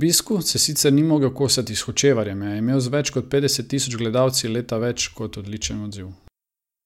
obisku se sicer ni mogel kosati s Hočevarjem, a je imel z več kot petdeset tisoč gledalci leta več kot odličen odziv.